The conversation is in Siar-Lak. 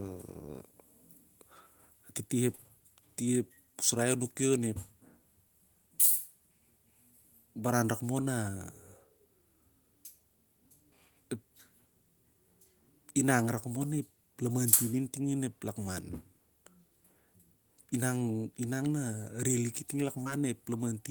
tihtih in ep usrai nuk i onep baran rak moh na ep innang rak moh ra ep lamating in ting onep lakman innang na re liki ting lakman ep